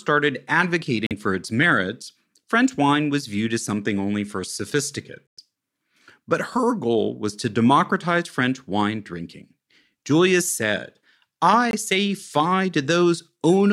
started advocating for its merits, French wine was viewed as something only for sophisticates but her goal was to democratize French wine drinking. Julia said, I say fie to those